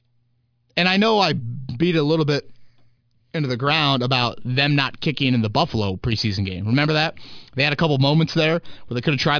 And I know I beat it a little bit into the ground about them not kicking in the Buffalo preseason game. Remember that? They had a couple moments there where they could have tried